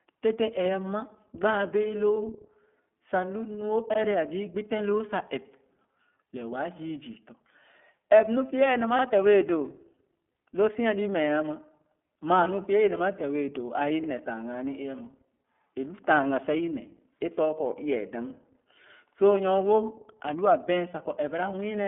ba sa lo nu o ɛrɛ a zii gbi ten loo sa ap lɛɛ waa doo lo si a li meah ama maa nu pya yɛ nama te wɛɛ doo lo si a li meah ama maa nu pya inama te wɛɛ doo a i naa taaga a ni-ee ama e loo taaga sa ine e tɔ̃ o kɔ ii-ye dam so nyɔɔ wo a lua a bɛan sa kɔ ɛrɛ ba nuii nee